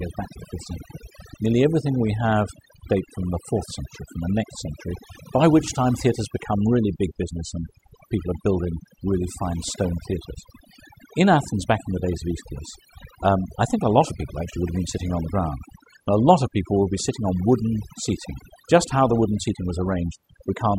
goes back to the 5th century. Nearly everything we have date from the 4th century, from the next century, by which time theatres become really big business and people are building really fine stone theatres in Athens back in the days of Aeschylus, um, I think a lot of people actually would have been sitting on the ground. A lot of people would be sitting on wooden seating. Just how the wooden seating was arranged, we can't